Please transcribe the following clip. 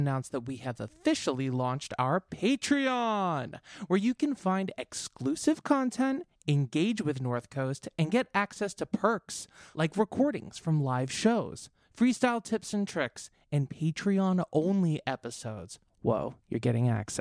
announce that we have officially launched our Patreon, where you can find exclusive content, engage with North Coast, and get access to perks like recordings from live shows, freestyle tips and tricks, and Patreon only episodes. Whoa, you're getting